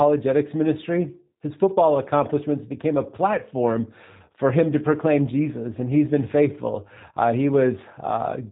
apologetics ministry. His football accomplishments became a platform for him to proclaim Jesus, and he's been faithful. Uh, he was a